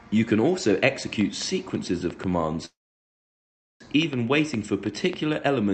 You can also execute sequences of commands, even waiting for particular elements to appear in